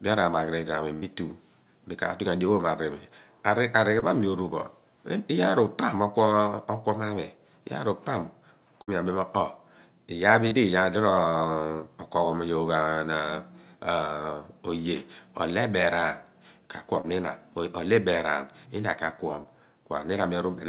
miaru amagh righiri aami miitu mi kaatughian diopho umaar bo imi arighiri pho a mi orubo iyaar upham okuom ma mi ku mi a miilough iyaar pho idighi iyaar di rokuoghom ghan oye ooloh eebeeraam kakuom ni nyina olo iberraan ina ka kuom kuaniir ami aru ubeeni